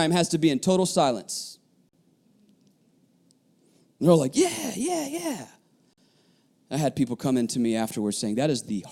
has to be in total silence. And they're all like, yeah, yeah, yeah. I had people come into me afterwards saying, That is the